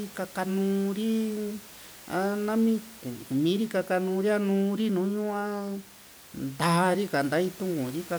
kaka nuuri a nami kuumi ri kaka Nuri a nuu´ri nùù ñuu a nta´a ri ka nta itu´n kuu ri